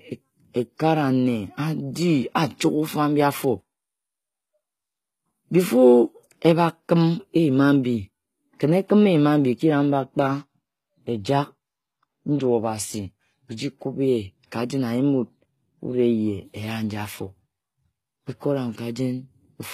e kare ane. adi, a chugha ofu abhi afo. Before e bha khim eyim abhi, khin e khim eyim abhi. khim e khim eyim abhi eki rang mba kpe e jak nju obhasi e ji kub ye ka jen a yim wut. wut e ye eya aji afo. Ekora m ka jen. ofu